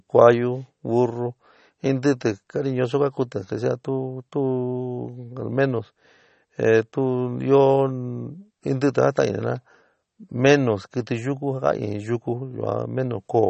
kuayu, burru ñi ñiti cariñoso kakuti o sea luuto al menos ño in “ñiti jataina menos xaa yukua ja kai yukua, menos koo